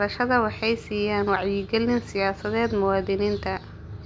waxbarashadu waxay siiyaan wacyigelin siyaasadeed muwaadiniinta.